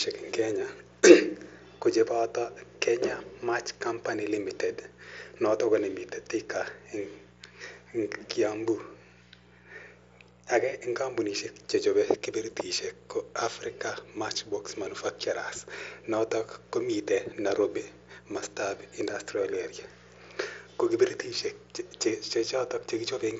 eng' Kenya ko che pata Kenya Match Company Limited notok ne nemitei Thika eng' Kiambu. Age eng' kampunishek che chope kipiritishek ko Africa Matchbox Manufacturers, notok komiten Nairobi komastap industrial area. Ko kipiriteshek che chotok che kichope eng'